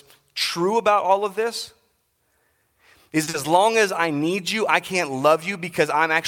true about all of this is as long as I need you, I can't love you because I'm actually